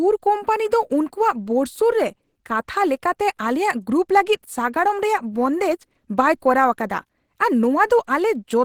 tour company ᱫᱚ ᱩᱱᱠᱩᱭᱟᱜ ᱵᱳᱨᱥᱩᱨ ᱨᱮ ᱠᱟᱛᱷᱟ ᱞᱮᱠᱟᱛᱮ ᱟᱞᱮᱭᱟᱜ ᱜᱨᱩᱯ ᱞᱟᱹᱜᱤᱫ ᱥᱟᱜᱟᱲᱚᱢ ᱨᱮᱭᱟᱜ ᱵᱚᱱᱫᱮᱡ ᱵᱟᱭ ᱠᱚᱨᱟᱣ ᱟᱠᱟᱫᱟ ᱟᱨ ᱱᱚᱶᱟ ᱫᱚ ᱟᱞᱮ